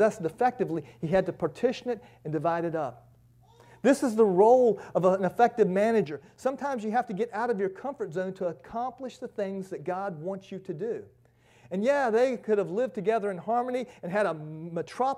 it effectively, He had to partition it and divide it up. This is the role of an effective manager. Sometimes you have to get out of your comfort zone to accomplish the things that God wants you to do. And yeah, they could have lived together in harmony and had a metropolis,